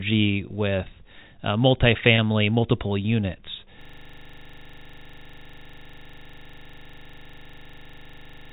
with uh, multifamily, multiple units